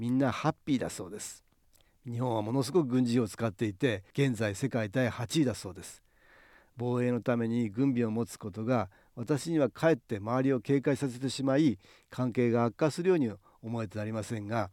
みんなハッピーだそうです。日本はものすごく軍事費を使っていて現在世界第8位だそうです。防衛のために軍備を持つことが私にはかえって周りを警戒させてしまい関係が悪化するように思えてなりませんが